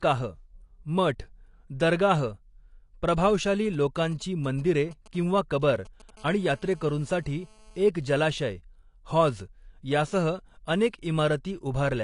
मठ, दरगाह प्रभावशाली लोकांची मंदिरे किंवा कबर आणि यात्रेकरूंसाठी एक जलाशय हॉझ यासह अनेक इमारती उभारल्या.